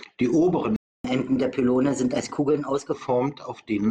Die oberen Enden der Pylone sind als Kugeln ausgeformt, auf denen